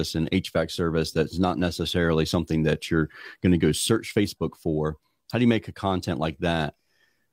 and HVAC service that's not necessarily something that you're going to go search Facebook for? How do you make a content like that